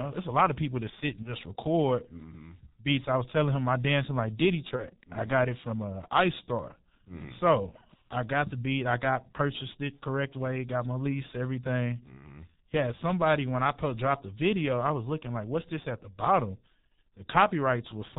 know, it's a lot of people that sit and just record mm-hmm. beats. I was telling him my dancing like Diddy track. Mm-hmm. I got it from uh, Ice Star. Mm-hmm. So I got the beat. I got purchased it correct way. Got my lease, everything. Mm-hmm. Yeah, somebody when I put dropped the video, I was looking like, what's this at the bottom? The copyrights was